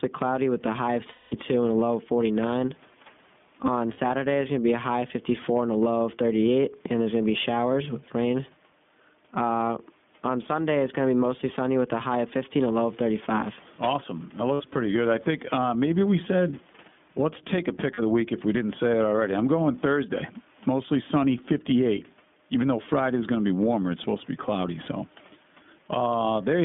cloudy with a high of 62 and a low of 49. On Saturday, it's going to be a high 54 and a low of 38, and there's going to be showers with rain. Uh, on Sunday, it's going to be mostly sunny with a high of 50 and a low of 35. Awesome. That looks pretty good. I think uh, maybe we said, let's take a pick of the week if we didn't say it already. I'm going Thursday, mostly sunny 58, even though Friday is going to be warmer. It's supposed to be cloudy. So uh, there you